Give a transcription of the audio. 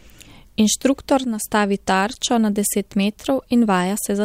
Inštruktor nastavi tarčo na deset metrov in vaja se